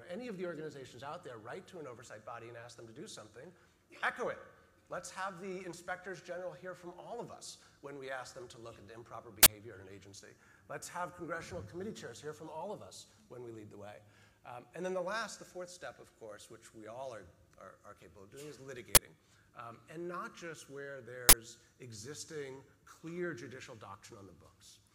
any of the organizations out there write to an oversight body and ask them to do something, echo it. Let's have the inspectors general hear from all of us when we ask them to look at improper behavior in an agency. Let's have congressional committee chairs hear from all of us when we lead the way. Um, and then the last, the fourth step, of course, which we all are, are, are capable of doing, is litigating um, and not just where there's existing clear judicial doctrine on the books.